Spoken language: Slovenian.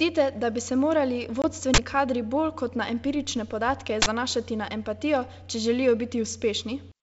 Trdite, da bi se morali vodstveni kadri bolj kot na empirične podatke zanašati na empatijo, če želijo biti uspešni?